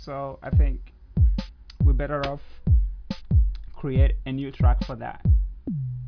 so I think we're better off create a new track for that